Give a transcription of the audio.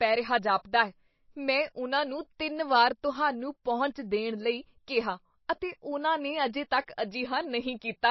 ਪੈ ਰਿਹਾ ਜਾਪਦਾ ਹੈ ਮੈਂ ਉਨ੍ਹਾਂ ਨੂੰ ਤਿੰਨ ਵਾਰ ਤੁਹਾਨੂੰ ਪਹੁੰਚ ਦੇਣ ਲਈ ਕਿਹਾ ਅਤੇ ਉਨ੍ਹਾਂ ਨੇ ਅਜੇ ਤੱਕ ਅਜਿਹਾ ਨਹੀਂ ਕੀਤਾ